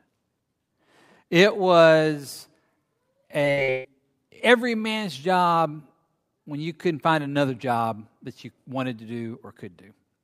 It was a every man's job when you couldn't find another job that you wanted to do or could do.